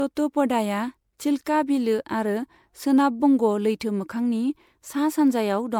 सतपदाया चिल्का बिलो आरो सोनाब बंग' लैथो मोखांनि सा सानजायाव